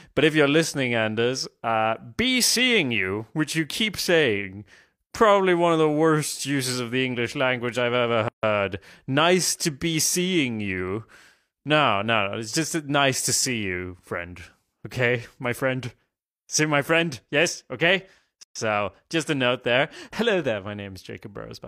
but if you're listening, Anders, uh, be seeing you, which you keep saying. Probably one of the worst uses of the English language I've ever heard. Nice to be seeing you. No, no, no. It's just nice to see you, friend. Okay, my friend? See, my friend? Yes? Okay? So, just a note there. Hello there, my name is Jacob Burrows, by